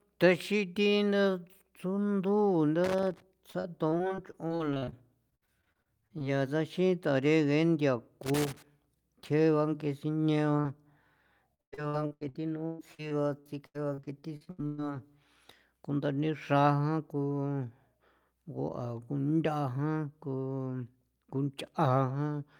thexin thi naa tsunduu nda tsjaton nch'on la yaa chasin taree ngee nthia ku thjee ba ng'ee sineo ba thjee ba que thi thinoo tsji ba tsjikjee ba que thi sine ba kunda nixra jan ku ngo'an nguntha'a jan knu kunch'aa jan,